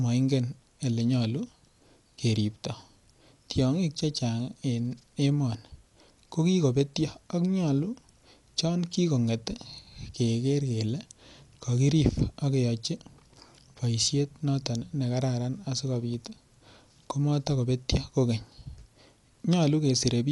moingen ele nyolu keripto, tiong'uk chechang en emoni ko kikobetyo ak nyolu chongikong'et ii keker kele kokirip akeyochi boisiet noton nekararan asikobit komoto kobetyo kogeny nyolu kesire